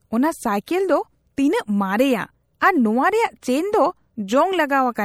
ᱚᱱᱟ ᱥᱟᱭᱠᱮᱞ ᱫᱚ ᱛᱤᱱᱟᱹᱜ ᱢᱟᱨᱮᱭᱟ ᱟᱨ ᱱᱚᱶᱟ ᱨᱮᱭᱟᱜ ᱪᱮᱱ ᱫᱚ ᱡᱚᱝ ᱞᱟᱜᱟᱣ ᱟᱠᱟᱱᱟ